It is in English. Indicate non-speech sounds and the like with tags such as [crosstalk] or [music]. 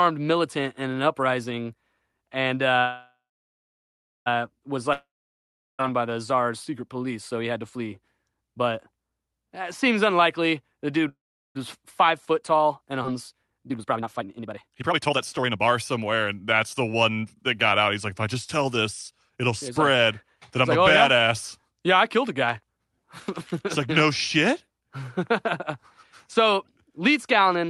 armed militant in an uprising and uh, was down by the czar's secret police, so he had to flee. But uh, it seems unlikely. The dude was five foot tall and pounds. Dude was probably not fighting anybody. He probably told that story in a bar somewhere, and that's the one that got out. He's like, if I just tell this, it'll yeah, spread like, that I'm like, a oh, badass. Yeah. yeah, I killed a guy. it's like, no shit. [laughs] so Liedskalnin,